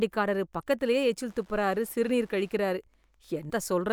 வண்டிக்காரரு பக்கத்திலேயே எச்சில் துப்பறாரு , சிறுநீர் கழிக்கறாரு, என்னத்த சொல்றது.